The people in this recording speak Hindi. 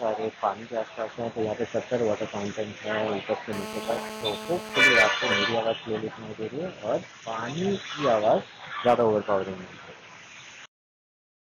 सारे पानी के आसपास हैं तो यहाँ पे सत्तर वाटर फाउंटेन है ऊपर से नीचे तक तो होपफुली आपको मेरी आवाज़ क्लियर दिखाई दे रही है और पानी की आवाज़ ज़्यादा ओवर पावरिंग है